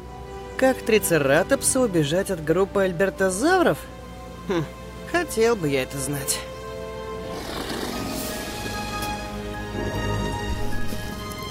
Как трицератопсу убежать от группы альбертозавров? Хм, хотел бы я это знать.